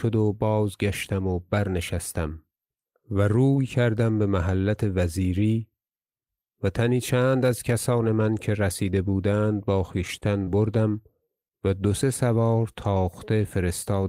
شد و بازگشتم و برنشستم و روی کردم به محلت وزیری و تنی چند از کسان من که رسیده بودند با خیشتن بردم و دو سه سوار تاخته فرستادم